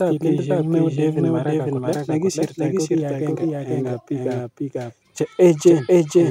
Tilindet ap kesishek neo David Maraga kole nekisirto ko ki aenge eng ap pik ap che echen